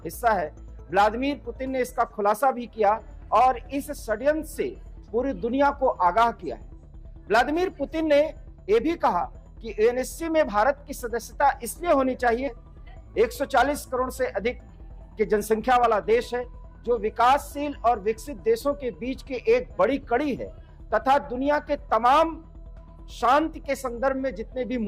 हिस्सा है Vladimir Putin ने इसका खुलासा भी किया और इस षड्यंत्र से पूरी दुनिया को आगाह किया है व्लादिमिर पुतिन ने यह भी कहा कि यूएनएससी में भारत की सदस्यता इसलिए होनी चाहिए 140 करोड़ से अधिक की जनसंख्या वाला देश है जो विकासशील और विकसित देशों के बीच की एक बड़ी कड़ी है तथा दुनिया के तमाम शांति के संदर्भ में जितने भी